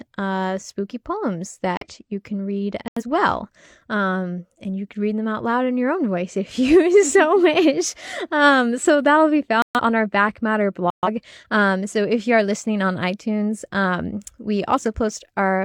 uh, spooky poems that you can read as well. Um, and you can read them out loud in your own voice if you so wish. Um, so that'll be found on our Back Matter blog. Um, so if you are listening on iTunes, um, we also post our